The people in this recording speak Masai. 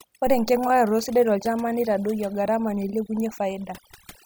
Ore enking'urata sidai tolchampai neitadoyio garama neilepunyie faida.